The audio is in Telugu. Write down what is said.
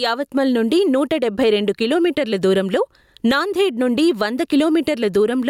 యావత్మల్ నుండి నూట డబ్బై రెండు కిలోమీటర్ల దూరంలో, నాందేడ్ నుండి వంద కిలోమీటర్ల దూరంలో